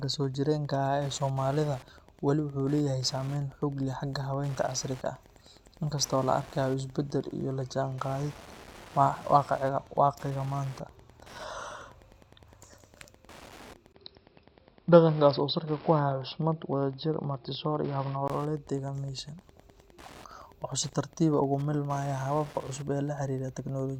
soojireenka ahaa ee Soomaalida weli wuxuu leeyahay saamayn xoog leh xagga habeynta casriga ah, inkasta oo la arkayo isbedel iyo la jaanqaadid waaqica maanta. Dhaqankaas oo salka ku haya xushmad, wadajir, martisoor, iyo hab nololeed deegaameysan, wuxuu si tartiib ah ugu milmayaa hababka cusub ee la xiriira tiknoolajiyadda,